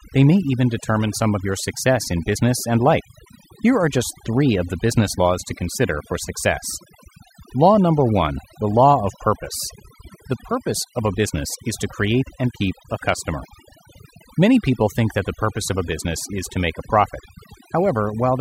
They may even determine some of your success in business and life. Here are just three of the business laws to consider for success. Law number one the law of purpose. The purpose of a business is to create and keep a customer. Many people think that the purpose of a business is to make a profit. However, while